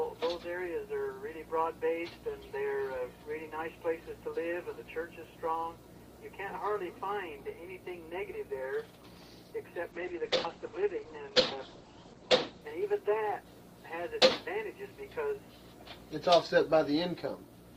those areas are really broad-based, and they're uh, really nice places to live, and the church is strong. You can't hardly find anything negative there, except maybe the cost of living, and uh, and even that has its advantages because it's offset by the income.